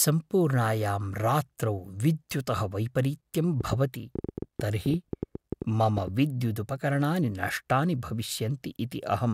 सम्पूर्णायां रात्रौ विद्युतः वैपरीत्यं भवति तर्हि मम विद्युदुपकरणानि नष्टानि भविष्यन्ति इति अहं